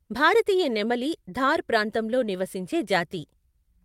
భారతీయ నెమలి థార్ ప్రాంతంలో నివసించే జాతి.